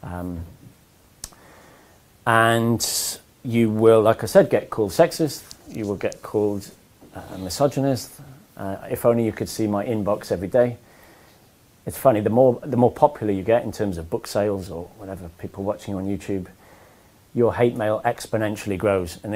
um, and you will like i said get called sexist you will get called uh, misogynist uh, if only you could see my inbox every day it's funny the more the more popular you get in terms of book sales or whatever people watching on YouTube, your hate mail exponentially grows. And